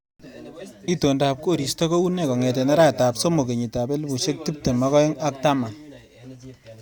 Itondop koristo koune kongete arawetap somok kenyitab elbushek tuptem ak aeng ak taman